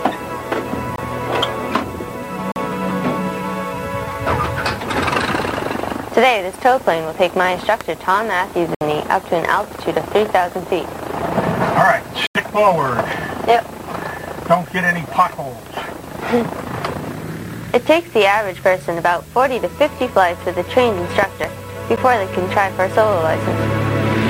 Today, this tow plane will take my instructor Tom Matthews and me up to an altitude of 3,000 feet. Stick forward. Yep. Don't get any potholes. it takes the average person about 40 to 50 flights with a trained instructor before they can try for a solo license.